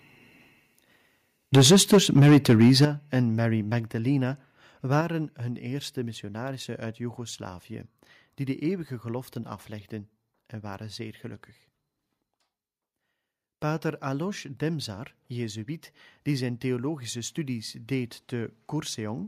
De zusters Mary Theresa en Mary Magdalena waren hun eerste missionarissen uit Joegoslavië, die de eeuwige geloften aflegden en waren zeer gelukkig. Pater Aloche Demzar, jezuïet, die zijn theologische studies deed te Courseong,